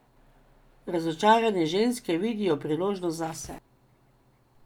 Razočarane ženske vidijo priložnost zase.